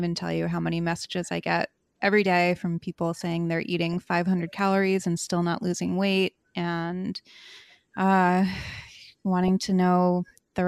even tell you how many messages I get every day from people saying they're eating 500 calories and still not losing weight and uh, wanting to know the